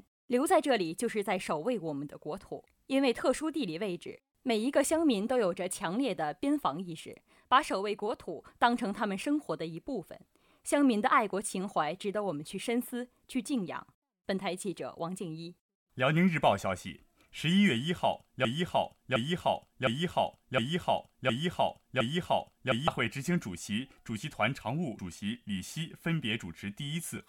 留在这里就是在守卫我们的国土。因为特殊地理位置，每一个乡民都有着强烈的边防意识，把守卫国土当成他们生活的一部分。乡民的爱国情怀值得我们去深思、去敬仰。本台记者王静一。辽宁日报消息，十一月一号，辽会执行主席、主席团常务主席李希分别主持第一次